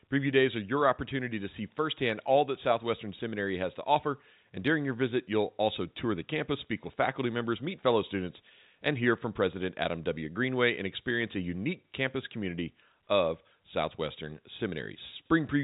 Preview days are your opportunity to see firsthand all that Southwestern Seminary has to offer. And during your visit, you'll also tour the campus, speak with faculty members, meet fellow students, and hear from President Adam W. Greenway and experience a unique campus community of Southwestern Seminary. Spring Preview